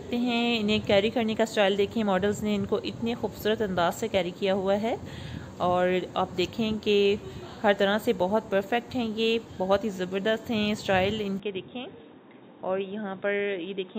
सकते हैं इन्हें कैरी करने का स्टाइल देखें मॉडल्स ने इनको इतने खूबसूरत अंदाज से कैरी किया हुआ है और आप देखें कि हर तरह से बहुत परफेक्ट हैं ये बहुत ही ज़बरदस्त हैं स्टाइल इनके देखें और यहाँ पर ये देखें